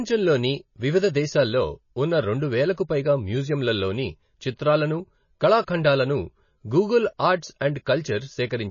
ప్రపంచంలోని వివిధ దేశాల్లో ఉన్న రెండు వేలకు పైగా మ్యూజియంలలోని చిత్రాలను, కళా ఖండాలను గూగుల్ ఆర్ట్స్ అండ్ కల్చర్ సేకరించింది.